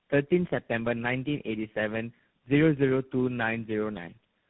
thirteen September nineteen eighty seven zero zero two nine zero nine